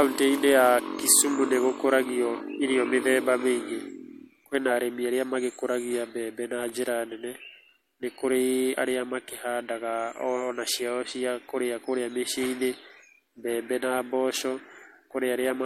Kaũntĩ-inĩ ya Kisumu nĩ gũkũragio irio mĩthemba mĩingĩ. Kwĩna arĩmi arĩa magĩkũragia mbembe na njĩra nene, nĩ kũrĩ arĩa makĩhandaga o na ciao cia kũrĩa kũrĩa mĩciĩ-inĩ, mbembe na mboco, kũrĩ arĩa